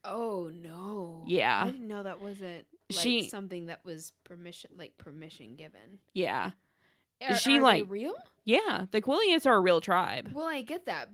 Oh no. Yeah. I didn't know that wasn't like she, something that was permission like permission given. Yeah. is she are like real? Yeah, the Quillians are a real tribe. Well, I get that,